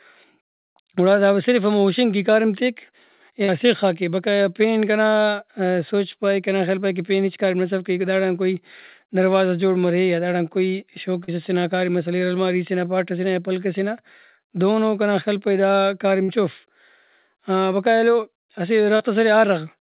گڑا دا صرف ہُشنگ کہ کاریم تیک یا سیخا کہ بقایا پین کنا سوچ پائے کنا خیال پائے کہ پین ہچ کاریم ناس اف کہ داڑان کوئی دروازس جوڑ مرے داڑے کوئی شوکیس ئسے نا کاریمس ہلیر الماری سے نا پاٹ سے نا یا پلک سے نا دہنو کنا خیال پائے دا کاریم چوف بقایا ایلو اسہ ڈرخت ئس ارے آرغ